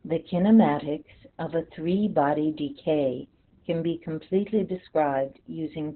The kinematics of a three-body decay can be completely described using